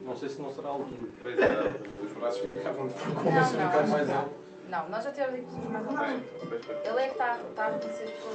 Não sei se não será altura. Pois é, os braços ficavam de percurso, um bocado mais alto. Não, nós já tivemos aqui pessoas mais altas. Ele é que está, está a reconhecer as pessoas